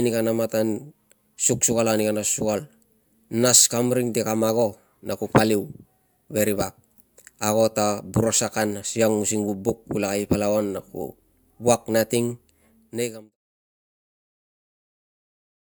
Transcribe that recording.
ni kana matan suksukalan i kana sukal, nas kam ring ti kam ago na ku paliu veri vap, ago ta burusakan, siang using vubuk pulaka palau an na ku wuak nating. Nei kam ta kun nas woiang numai akorong kute nas ia